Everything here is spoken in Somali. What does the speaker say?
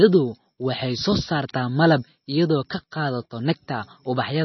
Shinnidu waxay soo saartaa malab iyadoo ka qaadata nectar ubaxyada.